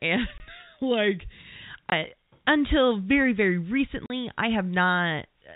and like I, uh, until very very recently, I have not